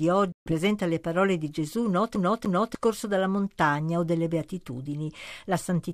di oggi presenta le parole di Gesù note discorso dalla montagna o delle beatitudini. La santità,